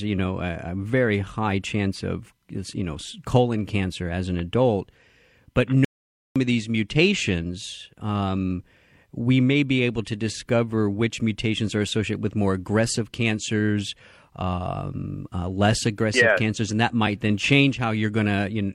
you know a, a very high chance of you know colon cancer as an adult. But knowing of these mutations. Um, we may be able to discover which mutations are associated with more aggressive cancers, um, uh, less aggressive yes. cancers, and that might then change how you're gonna you know,